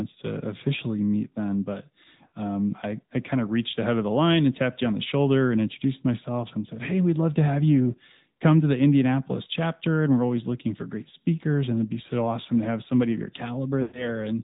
to officially meet then, but um, I I kind of reached ahead of the line and tapped you on the shoulder and introduced myself and said, "Hey, we'd love to have you come to the Indianapolis chapter and we're always looking for great speakers and it'd be so awesome to have somebody of your caliber and